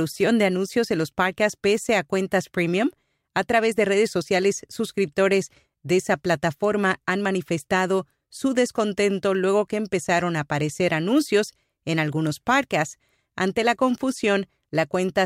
inclusión de anuncios en los podcasts pese a cuentas premium. A través de redes sociales, suscriptores de esa plataforma han manifestado su descontento luego que empezaron a aparecer anuncios en algunos podcasts. Ante la confusión, la cuenta